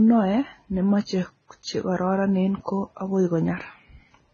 noe , ne mache che kororonen ko agoi konyar